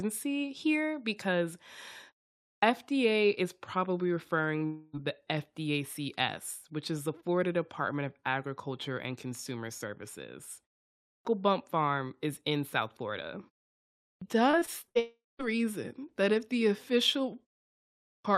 agency here because FDA is probably referring the FDACS, which is the Florida Department of Agriculture and Consumer Services. Knucklebump Farm is in South Florida. does stand reason that if the official Department